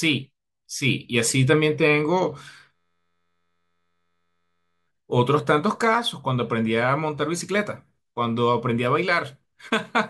sí, sí. Y así también tengo otros tantos casos cuando aprendí a montar bicicleta, cuando aprendí a bailar.